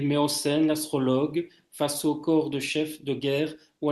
met en scène l'astrologue face au corps du chef de guerre